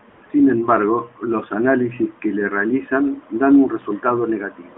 Sin embargo, los análisis que le realizan dan un resultado negativo.